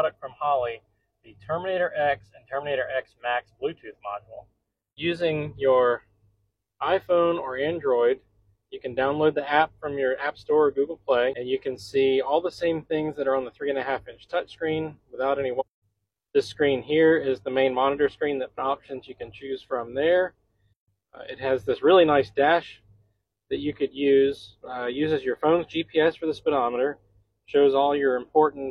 from Holley, the Terminator X and Terminator X Max Bluetooth module. Using your iPhone or Android, you can download the app from your App Store or Google Play, and you can see all the same things that are on the 3.5 inch touchscreen without any This screen here is the main monitor screen that options you can choose from there. Uh, it has this really nice dash that you could use. Uh, uses your phone's GPS for the speedometer, shows all your important